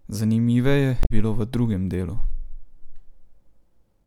Zanimiveje bilo v drugem delu.